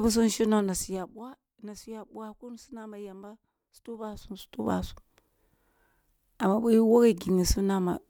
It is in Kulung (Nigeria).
busum shin dong nnssu ya bwa na suya bwa kun suna ma yamba su lubasum su tubasum iwogh giyi sum na ma